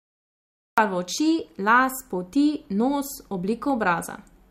barvo oči, las, polti, nos, obliko obraza ...